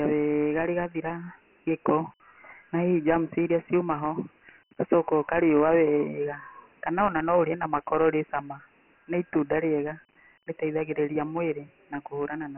wega rĩgathira gĩko na hihi cs[germs]cs iria ciuma ho ũgacoka ũkarĩũa wega, kana o na no ũrĩe na makoro rĩ cama. Nĩ itunda rĩega rĩteithagĩrĩria mwĩrĩ na kũhũrana na